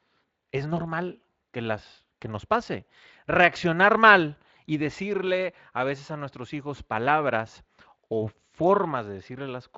es normal que, las, que nos pase. Reaccionar mal y decirle a veces a nuestros hijos palabras o formas de decirle las